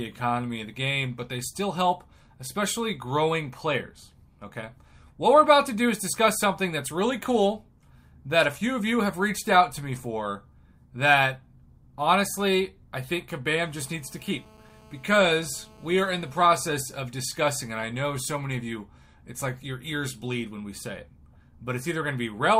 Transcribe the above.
economy of the game, but they still help, especially growing players, okay? What we're about to do is discuss something that's really cool that a few of you have reached out to me for that honestly I think Kabam just needs to keep because we are in the process of discussing and I know so many of you, it's like your ears bleed when we say it but it's either going to be